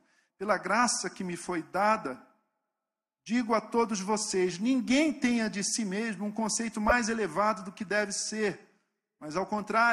pela graça que me foi dada, digo a todos vocês: ninguém tenha de si mesmo um conceito mais elevado do que deve ser, mas ao contrário,